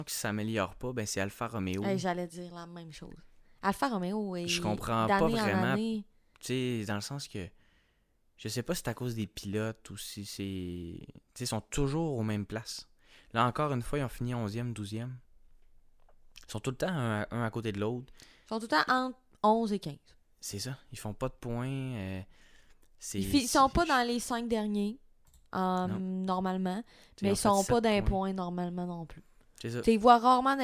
qu'ils ne s'améliorent pas, ben, c'est Alfa Romeo. J'allais dire la même chose. Alfa Romeo oui, Je comprends pas vraiment. Tu sais, dans le sens que je sais pas si c'est à cause des pilotes ou si c'est. Ils sont toujours aux mêmes places. Là, encore une fois, ils ont fini 11e, 12e. Ils sont tout le temps un, à côté de l'autre. Ils sont tout le temps entre 11 et 15. C'est ça. Ils font pas de points. Euh, ils, ils sont pas dans les cinq derniers, euh, normalement. mais ils sont pas d'un point normalement non plus. C'est ça. Tu les vois rarement